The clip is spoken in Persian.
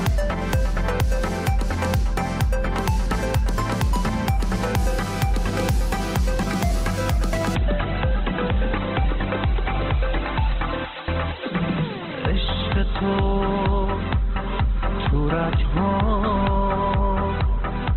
تو ها